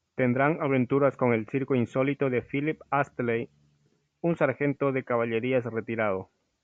Tendrán aventuras con el circo insólito de Philip Astley, un sargento de caballerías retirado.